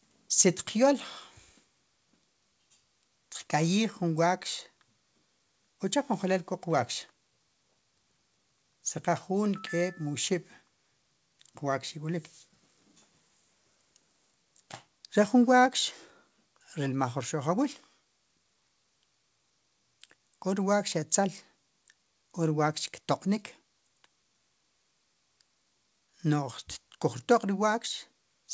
Si tqyo'l tqka'yij juun wakx uche' konjelel k'o qwakx si qa jun, k'eeb mu oxib' qwakx ik'olik ri jun wakx rilmaj wu rxo'jwiil k'o ri wakx etzel k'o ri wakx ktoq'nik nu'j xkujtoq' ri wakx